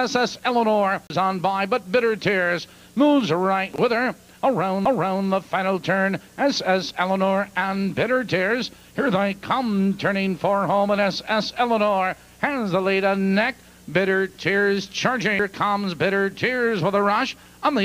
SS Eleanor on by, but bitter tears moves right with her around the final turn. SS Eleanor and Bitter Tears. Here they come, turning for home, and SS Eleanor has the lead a neck. Bitter Tears charging. comes Bitter Tears with a rush. On the